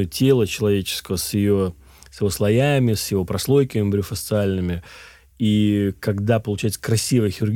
тела человеческого с ее с его слоями, с его прослойками брюфасциальными. И когда получается красивая хирургия,